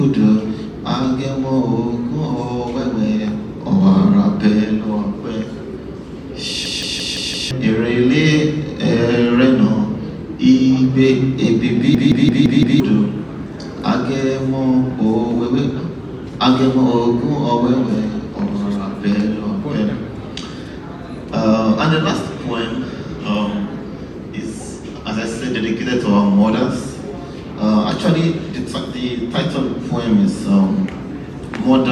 Agẹmọ Òkúdọ̀. be uh, And the last poem um, is, as I said, dedicated to our mothers. Uh, actually, the, the title of the poem is um, Mother,